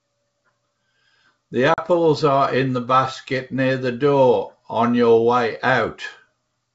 The apples are in the basket near the door on your way out.